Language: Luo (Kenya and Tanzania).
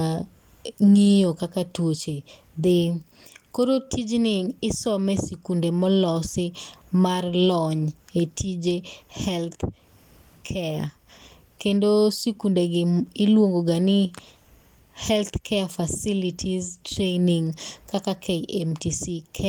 ng'iyo kaka tuoche dhi. Koro tijni isome sikunde molosi mar lony e tije healthcare kendo sikunde gi iluongo ga ni health care facilities training kata KMTC